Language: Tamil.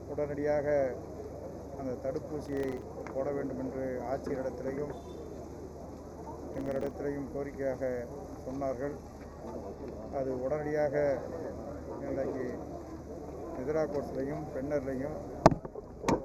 உடனடியாக அந்த தடுப்பூசியை போட வேண்டும் என்று ஆட்சியரிடத்திலையும் எங்களிடத்திலையும் கோரிக்கையாக சொன்னார்கள் அது உடனடியாக இன்றைக்கு எதிராகோட்லையும் பெண்ணர்லையும்